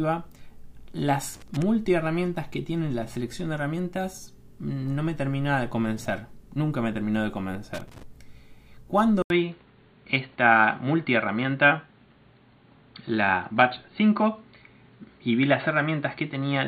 las multiherramientas que tienen la selección de herramientas no me terminó de convencer. Nunca me terminó de convencer. Cuando vi esta multiherramienta, la Batch 5, y vi las herramientas que tenía,